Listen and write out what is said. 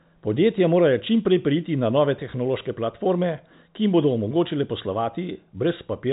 Podjetja morajo čim prej preiti na nove tehnološke platforme, ki jim bodo omogočile poslovati brezpapirno